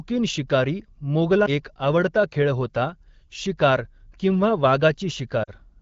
शौकीन शिकारी मोगलांचा एक आवडता खेळ होता शिकार, किंवा वाघाची शिकार.